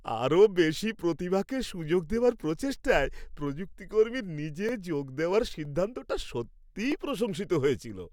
আরও বেশি প্রতিভাকে সুযোগ দেওয়ার প্রচেষ্টায় প্রযুক্তিকর্মীর নিজে যোগ দেওয়ার সিদ্ধান্তটা সত্যিই প্রশংসিত হয়েছিল।